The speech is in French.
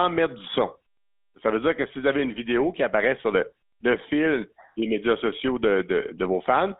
mettre du son. Ça veut dire que si vous avez une vidéo qui apparaît sur le, le fil des médias sociaux de, de, vos fans,